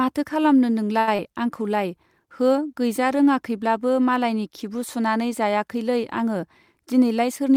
माथो खालामनो नोंलाइ आंखौलाय हो गैजा रोङाखैब्लाबो मालाइनि खिबु सुनानै जायाखैलै आङो दिनैलाय